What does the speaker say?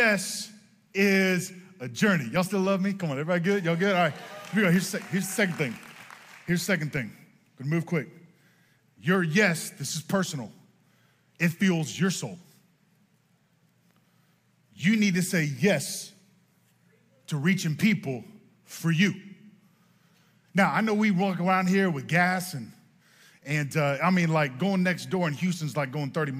yes is a journey. Y'all still love me? Come on, everybody good? Y'all good? All right. Here go. Here's, here's the second thing. Here's the second thing. I'm gonna move quick. Your yes, this is personal, it fuels your soul. You need to say yes to reaching people for you. Now, I know we walk around here with gas and, and uh, I mean, like going next door in Houston's like going 30